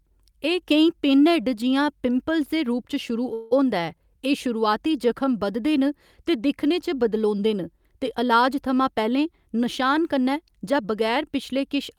एह्‌‌ केईं, पिनहैड्ड जि'यां पिंपल्स दे रूप च शुरू होंदा ऐ, एह्‌‌ शुरुआती जखम बधदे न ते दिक्खने च बदलोंदे न ते अलाज थमां पैह्‌लें, नशान कन्नै जां बगैर पिछले किश